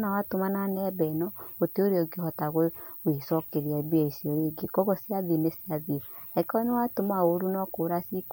wona watũma na namba ĩno gũtirĩ ũrĩa ũngĩhota gwĩcokeria mbia icio rĩngĩ Kũoguo ciathiĩ nĩ ciathiĩ. Angĩkorwo nĩ watũma ũũru no kũũra cikũũra